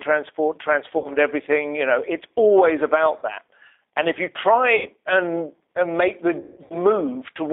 transport transformed everything. You know, it's always about that. And if you try and, and make the, the move